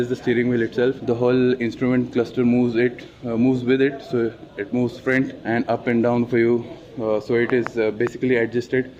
the steering wheel itself the whole instrument cluster moves it uh, moves with it so it moves front and up and down for you uh, so it is uh, basically adjusted